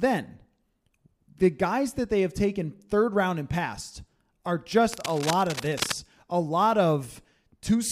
then, the guys that they have taken third round and past are just a lot of this, a lot of too